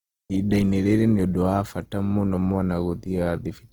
Ihinda-inĩ rĩrĩ, nĩ ũndũ wa bata mũno mwana athiĩ thibitarĩ